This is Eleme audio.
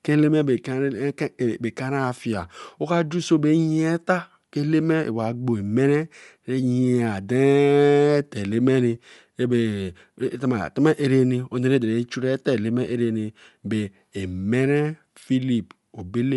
ekan efeme bae ekan rafia. teme erani. onee ŕa bera chure eta ereni bae emere philip obelle